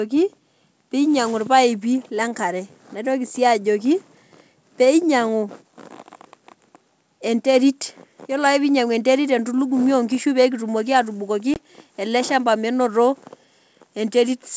ajoki minyangu irpaipi lenkare naitoki si ajoki pinyangu enterit entulugumi onkishu pekitumoki atubukoki eleshamba minoto enterit